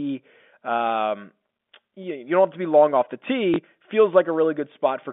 Um, you don't have to be long off the tee. Feels like a really good spot for